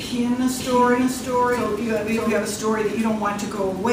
pin a story. So you have, if you have a story that you don't want to go away,